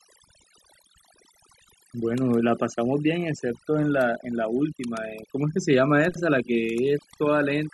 Bueno, la pasamos bien, excepto en la, en la última. eh. ¿Cómo es que se llama esa? La que es toda lenta,